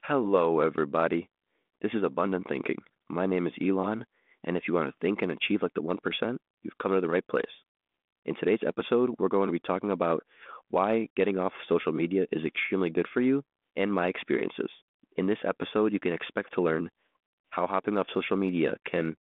Hello, everybody. This is Abundant Thinking. My name is Elon, and if you want to think and achieve like the 1%, you've come to the right place. In today's episode, we're going to be talking about why getting off social media is extremely good for you and my experiences. In this episode, you can expect to learn how hopping off social media can